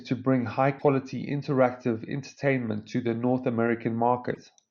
to bring high-quality interactive entertainment to the North American market.